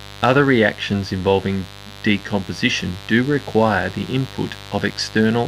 Other reactions involving decomposition do require the input of external